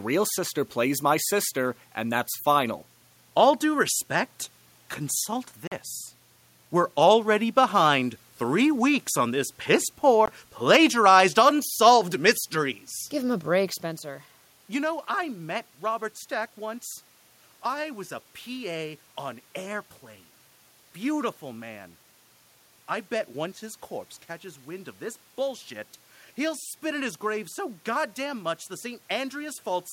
real sister plays my sister, and that's final. All due respect, consult this. We're already behind three weeks on this piss poor, plagiarized, unsolved mysteries. Give him a break, Spencer. You know, I met Robert Stack once. I was a PA on airplane. Beautiful man. I bet once his corpse catches wind of this bullshit, he'll spit in his grave so goddamn much the St. Andreas Fault